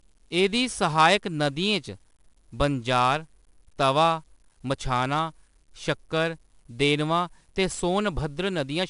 एह्‌‌‌दी सहायक नदियें च बंजार, तवा, मछना, शक्कर, देनवा ते सोनभद्र नदियां